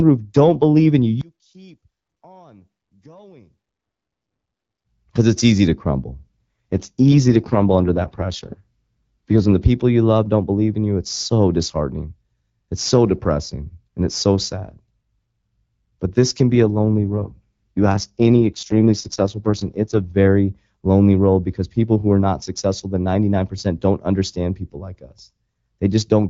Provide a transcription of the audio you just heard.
roof don't believe in you, you keep on going because it's easy to crumble. It's easy to crumble under that pressure because when the people you love don't believe in you, it's so disheartening. It's so depressing and it's so sad. But this can be a lonely road. You ask any extremely successful person, it's a very lonely road because people who are not successful, the 99%, don't understand people like us. They just don't